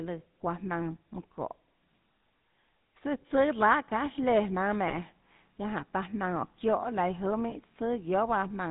lùã çuaã jmaønã mønã çóhå sùã tsùà lahà çahà jléã jmaùnâ menè guiaâ taã jmaønã goè çióhã laå iã juhà minhà tsùà guiohà paâ jmaønã